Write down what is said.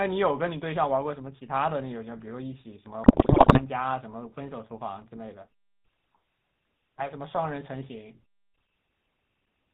你有跟你对象玩过什么其他的那游戏吗？比如一起什么胡闹搬家啊、什么分手厨房之类的，还有什么双人成行